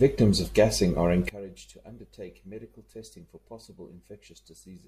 Victims of gassing are encouraged to undertake medical testing for possible infectious diseases.